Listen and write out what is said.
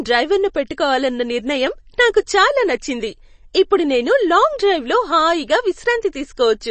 డ్రైవర్నుపెట్టుకోవాలన్న నిర్ణయం నాకు చాలా నచ్చింది, ఇప్పుడు నేను లాంగ్ డ్రైవ్ లో హాయిగా విశ్రాంతి తీసుకోవచ్చు.